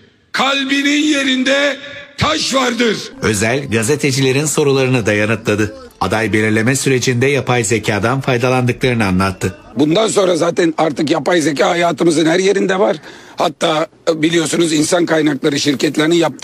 kalbinin yerinde taş vardır. Özel gazetecilerin sorularını da yanıtladı. Aday belirleme sürecinde yapay zekadan faydalandıklarını anlattı. Bundan sonra zaten artık yapay zeka hayatımızın her yerinde var. Hatta e, biliyorsunuz insan kaynakları şirketlerinin yaptığı